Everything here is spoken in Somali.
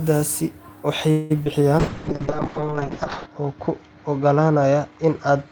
waxay bixiyaan nidaam online ah oo kuu oggolaanaya in aad